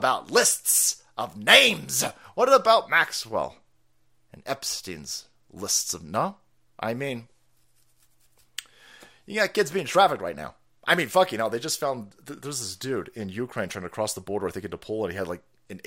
about lists of names. What about Maxwell and Epstein's lists of no? I mean, you got kids being trafficked right now. I mean, fuck you know, they just found th- there's this dude in Ukraine trying to cross the border, I think into Poland. He had like an